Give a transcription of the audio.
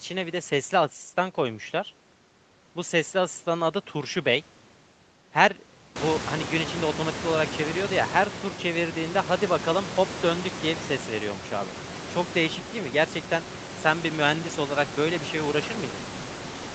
içine bir de sesli asistan koymuşlar. Bu sesli asistanın adı Turşu Bey. Her bu hani gün içinde otomatik olarak çeviriyordu ya her tur çevirdiğinde hadi bakalım hop döndük diye bir ses veriyormuş abi. Çok değişik değil mi? Gerçekten sen bir mühendis olarak böyle bir şeye uğraşır mıydın?